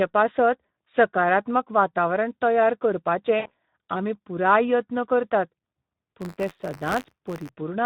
शिकचेपासत सकारात्मक वातावरण तयार करपाचे आमी पुराय यत्न करतात पूण ते सदांच परिपूर्ण